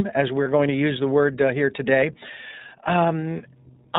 as we're going to use the word here today. Um,